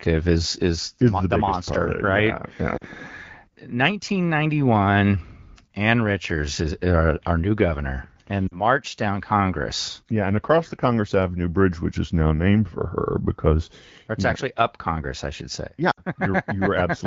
is is, is the, the monster, part, right? Yeah, yeah. 1991, Ann Richards is our, our new governor, and march down Congress. Yeah, and across the Congress Avenue Bridge, which is now named for her because or it's actually know, up Congress, I should say. Yeah, you're, you're absolutely